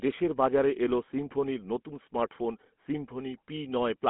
দেশের বাজারে এলো সিম্ফনি’র নতুন স্মার্টফোন ‘সিম্ফনি পি নয়